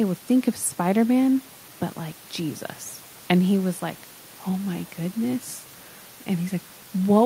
well, think of Spider Man, but like Jesus. And he was like, oh my goodness. And he's like, what